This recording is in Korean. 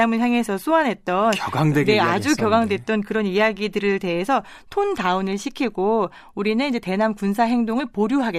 향해서 쏘아냈던 격앙되게 네, 아주 격앙됐던 그런 이야기들을 대해서 톤 다운을 시키고 우리는 이제 대남 군사 행동을